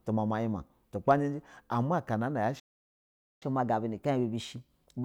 tuma ima gbaji ga ba abi shi